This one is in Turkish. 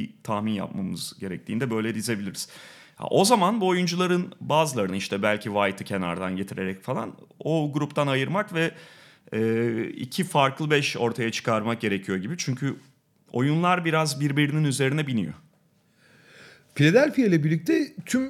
bir tahmin yapmamız gerektiğinde böyle dizebiliriz. O zaman bu oyuncuların bazılarını işte belki White'ı kenardan getirerek falan o gruptan ayırmak ve e, iki farklı beş ortaya çıkarmak gerekiyor gibi. Çünkü oyunlar biraz birbirinin üzerine biniyor. Philadelphia ile birlikte tüm